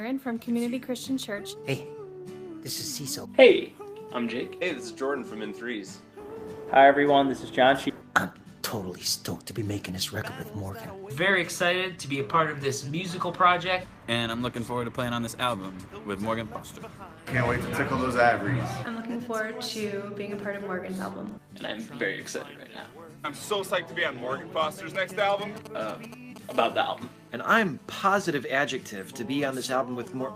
Aaron from Community Christian Church. Hey, this is Cecil. Hey, I'm Jake. Hey, this is Jordan from In Threes. Hi everyone, this is John Schieber. I'm um, totally stoked to be making this record with Morgan. Very excited to be a part of this musical project. And I'm looking forward to playing on this album with Morgan Foster. Can't wait to tickle those ivories. I'm looking forward to being a part of Morgan's album. And I'm very excited right now. I'm so psyched to be on Morgan Foster's next album. Uh, about the album. And I'm positive adjective to be on this album with Morgan.